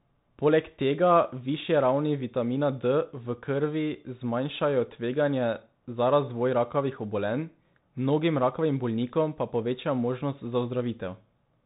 Poleg tega višje ravni vitamina D v krvi zmanjšajo tveganje za razvoj rakavih obolenj, mnogim rakavim bolnikom pa poveča možnosti za ozdravitev.